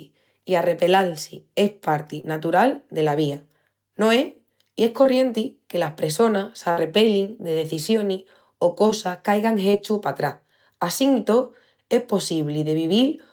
i arrepelal-si es parti natural dela via, no es? I es corrienti que las pressonas s'arrepelin de decisionis o cosas qu'aigan hechu patrás. Assín i tó, es possibli de vivil